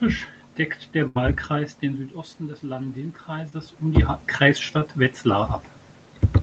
deckt der Wahlkreis den Südosten des Lahn-Dill-Kreises um die Kreisstadt Wetzlar ab.